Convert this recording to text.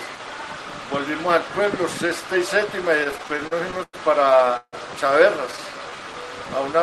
volvimos al pueblo, sexta y séptima, y después nos fuimos para Chaverras, a una